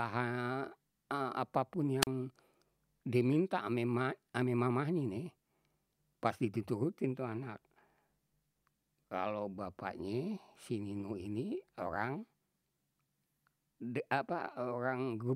apapun yang die minta ame mak ame mamahnye nih pasti diturutin tu anak, kalau bapaknye si ninu ini orang de apa orang grup